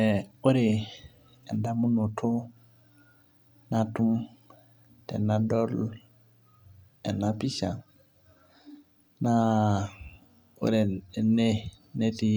Ore endamunoto natum tenadol ena pisha , naa ore ene netii